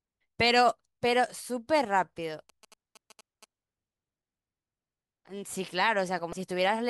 Pero, pero súper rápido. Mm, Sí, claro, o sea, como si estuvieras